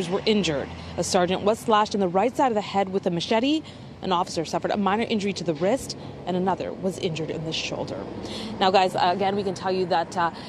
were injured. A sergeant was slashed in the right side of the head with a machete. An officer suffered a minor injury to the wrist, and another was injured in the shoulder. Now, guys, again, we can tell you that uh,